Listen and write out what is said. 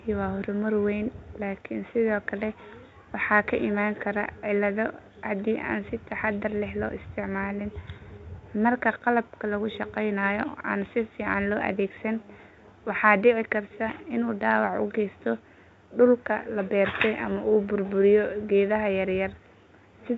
waa horumar weyn laakiin sidoo kale waxaa ka iman kara cillado haddii aan si taxaddar leh loo isticmaalin. Marka qalabka lagu shaqaynayo aan si fiican loo adeegsan, waxaa dhici karta inuu dhaawac u geysto dhulka la beertay ama uu burburiyo geedaha yaryar.